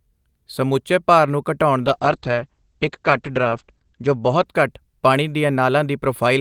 ਸਮੁੱਚੇ ਭਾਰ ਨੂੰ ਘਟਾਉਣ ਦਾ ਅਰਥ ਹੈ ਇੱਕ ਘੱਟ ਡਰਾਫਟ, ਜੋ ਬਹੁਤ ਘੱਟ ਪਾਣੀ ਦੀਆਂ ਨਾਲਾਂ ਦੀ ਪ੍ਰੋਫਾਈਲ